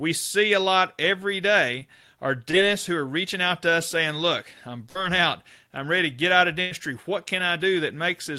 we see a lot every day, are dentists who are reaching out to us saying, Look, I'm burnt out. I'm ready to get out of dentistry. What can I do that makes as